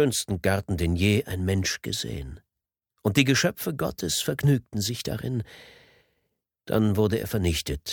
schönsten Garten, den je ein Mensch gesehen. Und die Geschöpfe Gottes vergnügten sich darin. Dann wurde er vernichtet